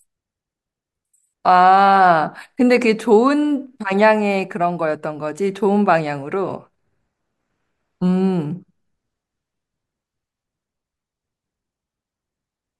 아, 근데 그게 좋은 방향의 그런 거였던 거지? 좋은 방향으로? 음,